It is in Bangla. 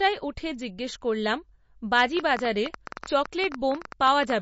উঠে জিজ্ঞেস করলাম, বাজি বাজারে চকলেট বোম পাওয়া